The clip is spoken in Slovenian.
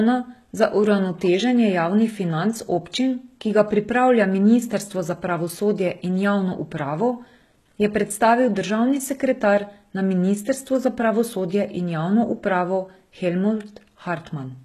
za uravnoteženje javnih financ občin, ki ga pripravlja ministrstvo za pravosodje in javno upravo, je predstavil državni sekretar na ministrstvu za pravosodje in javno upravo Helmut Hartman.